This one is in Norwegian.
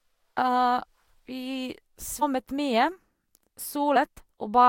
Vi svømte mye, solet og